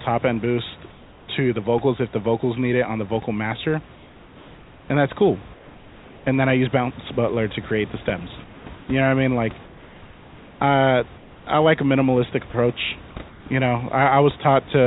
top end boost to the vocals if the vocals need it on the vocal master. And that's cool. And then I use Bounce Butler to create the stems. You know what I mean? Like uh, I like a minimalistic approach. You know, I, I was taught to